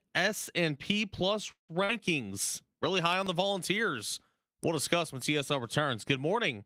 S&P Plus rankings really high on the Volunteers. We'll discuss when TSL returns. Good morning.